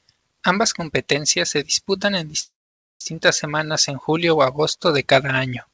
Ambas competencias se disputan en distintas semanas en julio o agosto de cada año.